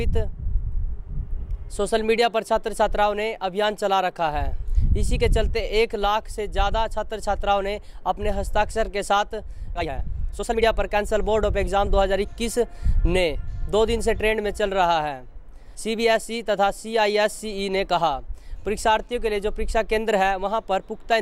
social media पर छात्र छात्राओं ने अभियान चला रखा है इसी के चलते एक लाख से ज़्यादा छात्र छात्राओं ने अपने हस्ताक्षर के साथ लगाई है सोशल मीडिया पर कैंसल बोर्ड ऑफ एग्ज़ाम 2021 ने दो दिन से ट्रेंड में चल रहा है सीबीएसई तथा सीआईएससीई ने कहा परीक्षार्थियों के लिए जो परीक्षा केंद्र है वहाँ पर पुख्ता